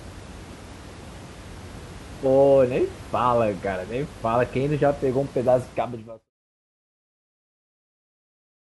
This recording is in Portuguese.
Pô, nem fala, cara, nem fala. Quem não já pegou um pedaço de cabo de vassoura e ficou zon, zon, zon.